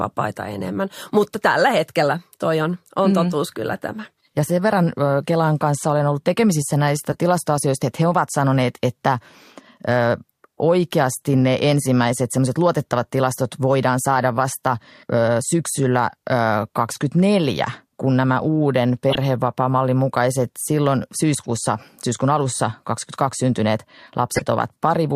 vapaita enemmän. Mutta tällä hetkellä toi on, on mm. totuus kyllä tämä. Ja sen verran Kelan kanssa olen ollut tekemisissä näistä tilastoasioista, että he ovat sanoneet, että oikeasti ne ensimmäiset semmoiset luotettavat tilastot voidaan saada vasta syksyllä 2024, kun nämä uuden perhevapaamallin mukaiset silloin syyskuussa, syyskuun alussa 22 syntyneet lapset ovat